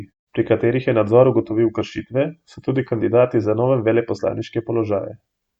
pri katerih je nadzor ugotovil kršitve, so tudi kandidati za nove veleposlaniške položaje.